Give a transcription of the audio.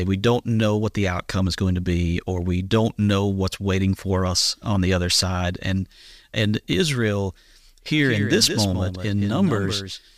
we don't know what the outcome is going to be, or we don't know what's waiting for us on the other side. And and Israel, here in this moment in Numbers,